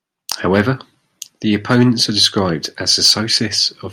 However, the opponents are described as Sesosis of